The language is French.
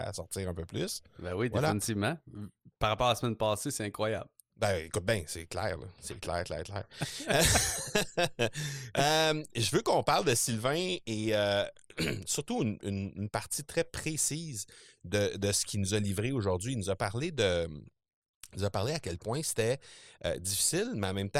sortir un peu plus. Ben oui, définitivement. Par rapport à la semaine passée, c'est incroyable. Ben, écoute bien, c'est clair, c'est clair, clair, clair. Euh, je veux qu'on parle de Sylvain et euh, surtout une, partie très précise de, de ce qu'il nous a livré aujourd'hui. Il nous a parlé de, nous a parlé à quel point c'était euh, difficile, mais en même temps